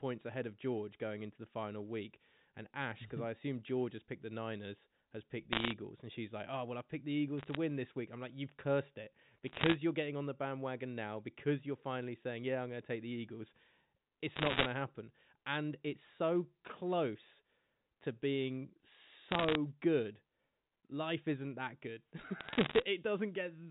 points ahead of George going into the final week. And Ash, because I assume George has picked the Niners, has picked the Eagles, and she's like, "Oh well, I've picked the Eagles to win this week." I'm like, "You've cursed it because you're getting on the bandwagon now because you're finally saying, yeah, I'm going to take the Eagles." It's not going to happen, and it's so close to being so good life isn't that good. it doesn't get